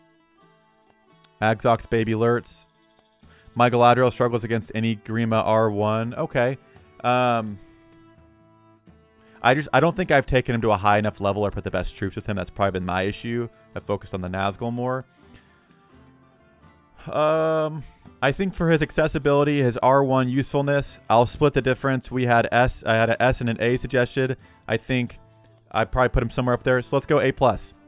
Agzok Baby Lurtz. My Galadriel struggles against any Grima R1. Okay. Um, I just I don't think I've taken him to a high enough level or put the best troops with him. That's probably been my issue. I focused on the Nazgul more. Um, I think for his accessibility, his R1 usefulness, I'll split the difference. We had S, I had an S and an A suggested. I think I probably put him somewhere up there. So let's go A plus.